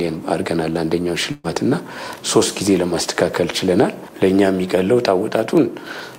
ሚሊዮን አድርገናል። አንደኛው ሽልማትና ሶስት ጊዜ ለማስተካከል ችለናል። ለእኛ የሚቀለው ጣወጣጡን